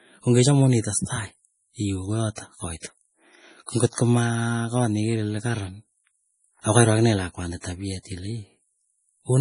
ko ngechamun itestai iweekoyo koito. Ko ngotko ma koot nekere ile karan akairo akime lakwani tapiet, ilei